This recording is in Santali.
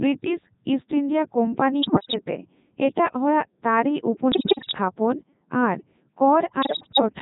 ᱵᱨᱤᱴᱤᱥ ᱤᱥᱴ ᱤᱱᱰᱤᱭᱟ ᱠᱳᱯᱟᱱᱤ ᱦᱚᱛᱮᱛᱮ ᱮᱴᱟᱜ ᱦᱚᱲᱟᱜ ᱛᱟᱹᱨᱤ ᱩᱯᱚᱱᱤᱵᱮᱥ ᱛᱷᱟᱯᱚᱱ ᱟᱨ ᱠᱚᱨ ᱟᱨᱳᱯ ᱴᱚᱴᱷᱟ